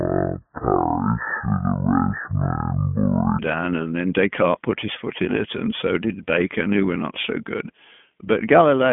via Paris with Erasmus and Buridan, and then Descartes put his foot in it, and so did Bacon, who were not so good. But Galileo